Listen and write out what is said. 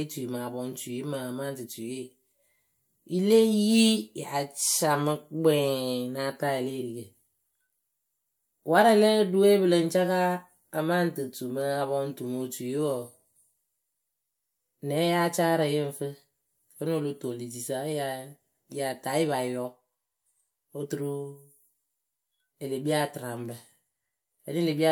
mɨ apɔŋtuiye mɨ amaŋtɩtuiye, yɨ le yi yáa ca mɨ kpɛɛɛ, náa taa yɨle erikǝ. Warǝ le ɖɨwe pɨ lɨŋ cakaa amaŋtɨtu mɨ apɔŋtu mo otuye wɔɔ, nɛɛ yáa caa rɨ yɨ ŋ fɨ? Vonu o lo toŋ lë siisa wǝ́ ya yah ta yɨ pa yɔɔ oturu, e le kpii atɨraŋbǝ, vǝ́nɨ e le kpii